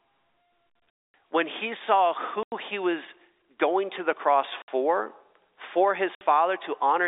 When he saw who he was going to the cross for, for his father to honor